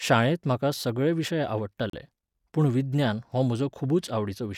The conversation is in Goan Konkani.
शाळेंत म्हाका सगळे विशय आवडटाले, पूण विज्ञान हो म्हजो खुबूच आवडिचो विशय.